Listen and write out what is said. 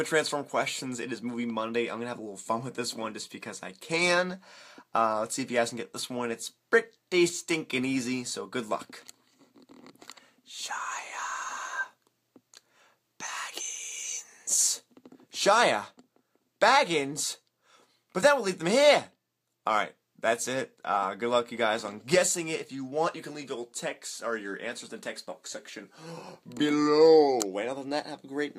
to Transform Questions. It is Movie Monday. I'm going to have a little fun with this one just because I can. Uh, let's see if you guys can get this one. It's pretty stinking easy, so good luck. Shire Baggins. Shire Baggins? But that will leave them here. Alright, that's it. Uh, good luck, you guys, on guessing it. If you want, you can leave your text or your answers in the text box section below. And other than that, have a great